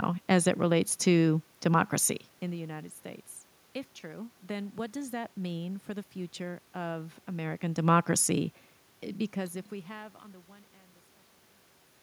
as it relates to democracy in the United States if true, then what does that mean for the future of American democracy? Eh, because if we have on the one end the special interests